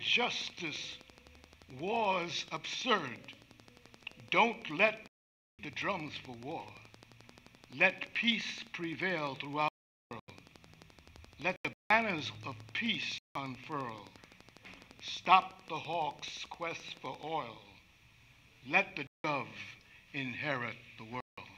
justice. War's absurd. Don't let the drums for war. Let peace prevail throughout Let banners of peace unfurl. Stop the hawk's quest for oil. Let the dove inherit the world.